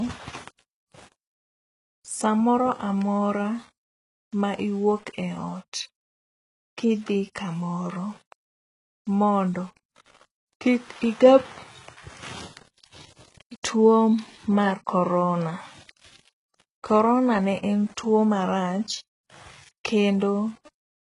samoro amora ma iwuok e ot kidhi kamoro mondo kik igam tuo mar korona. Korona ne en tuo marach kendo